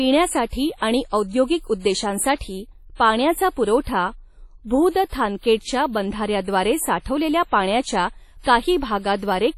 पिण्यासाठी आणि औद्योगिक उद्देशांसाठी पाण्याचा पुरवठा भूदथानकेटच्या बंधाऱ्याद्वारे साठवलेल्या पाण्याच्या काही भागाद्वारे